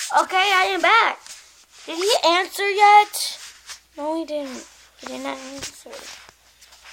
Okay, I am back. Did he answer yet? No, he didn't. He did not answer.